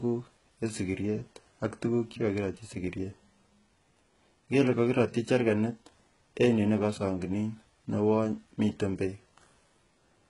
tuguk en sigiriet ak tuguk che kakiratyi sigiryet, kele kakiratyi jerkanit en yu ne kosanginin neuon miten beek,